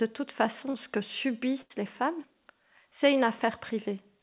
de toute façon, ce que subissent les femmes, c'est une affaire privée.